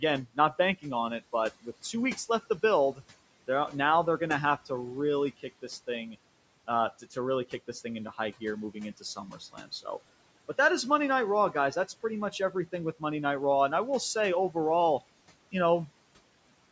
again, not banking on it, but with two weeks left to build, they're now they're going to have to really kick this thing uh, to, to really kick this thing into high gear moving into SummerSlam. So, but that is Monday Night Raw, guys. That's pretty much everything with Monday Night Raw. And I will say overall, you know,